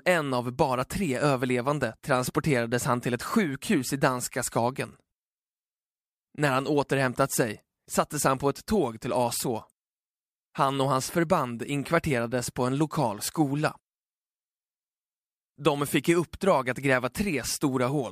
en av bara tre överlevande transporterades han till ett sjukhus i danska Skagen. När han återhämtat sig sattes han på ett tåg till Aså. Han och hans förband inkvarterades på en lokal skola. De fick i uppdrag att gräva tre stora hål.